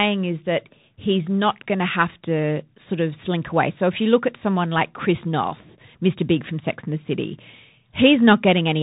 saying is that he's not going to have to sort of slink away. So if you look at someone like Chris Noth, Mr. Big from Sex and the City, he's not getting any